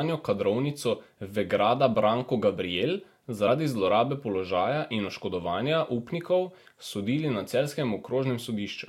kadrovnico Vegrada Branko Gabrijel zaradi zlorabe položaja in oškodovanja upnikov sodili na celjskem okrožnem sodišču.